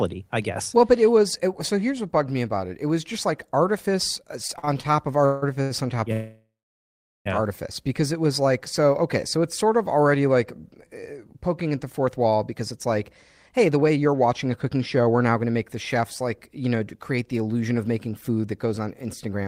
I guess. Well, but it was it, so. Here's what bugged me about it: it was just like artifice uh, on top of artifice on top yeah. of artifice, because it was like so. Okay, so it's sort of already like uh, poking at the fourth wall because it's like hey, the way you're watching a cooking show, we're now going to make the chefs like, you know, create the illusion of making food that goes on Instagram.